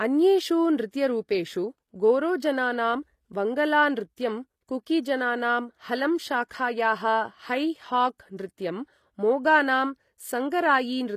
अन्येषु नृत्यरूपेषु गारोजनानां वङ्गला नृत्यं, कुकीजनानाम् हलम शाखायाः है हाक् नृत्यं, मोगानां संगरायी